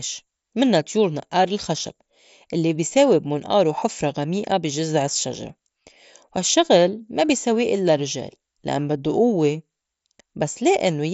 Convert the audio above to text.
العِش منّا طيور نقار الخشب الّي بي ساوي بمنئارو حُفرى غميئة بي جزع الشجرة وهالشّغل ما بي ساوي الّا الرجال لأن بدّو قوّة. بس لي إنّو